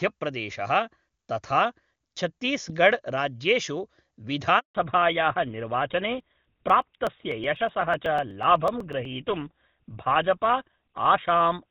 मध्यप्रदेशः तथा छत्तीसगढ़ राज्येषु विधानसभायाः निर्वाचने प्राप्तस्य यशसः च लाभं ग्रहीतुं भाजप आशाम्